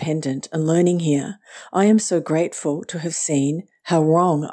Independent and learning here, I am so grateful to have seen how wrong